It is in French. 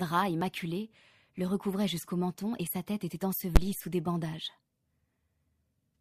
drap immaculé le recouvrait jusqu'au menton et sa tête était ensevelie sous des bandages.